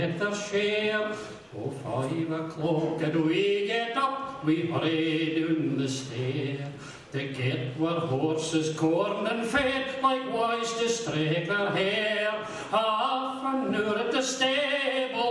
their share. O oh, five o'clock and we get up, we hurry down the stair. To get where horses corn and fed, likewise to strike their hair. Half an hour at the stable,